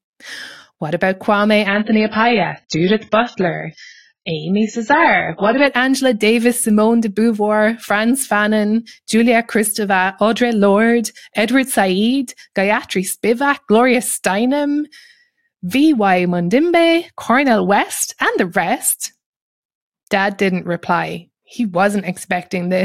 What about Kwame Anthony Appiah, Judith Butler, Aimé Césaire? What about Angela Davis, Simone de Beauvoir, Frantz Fanon, Julia Kristeva, Audre Lorde, Edward Said, Gayatri Spivak, Gloria Steinem, V.Y. Mudimbe, Cornel West, and the rest? Dad didn't reply. He wasn't expecting